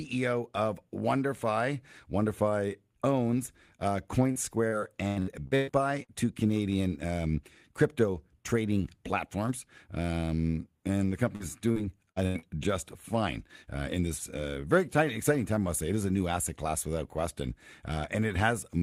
CEO of Wonderfi. Wonderfi owns uh, CoinSquare and BitBuy, two Canadian um, crypto trading platforms. Um, and the company is doing I think, just fine uh, in this uh, very tight, exciting time. I must say, it is a new asset class without question, uh, and it has